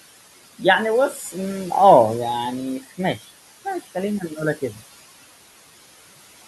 يعني بص م، اه يعني خ- ماشي ماشي خلينا نقولها كده